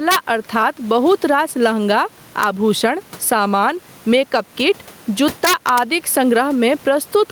अर्थात बहुत रास लहंँगा, आभूषण, सामान, मेकअप किट, जूता आदिक सङ्ग्रह मे प्रस्तुत